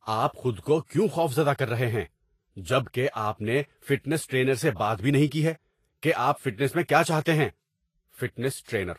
آپ خود کو کیوں خوفزدہ کر رہے ہیں جب کہ آپ نے فٹنس ٹرینر سے بات بھی نہیں کی ہے کہ آپ فٹنس میں کیا چاہتے ہیں؟ (فٹنس ٹرینر)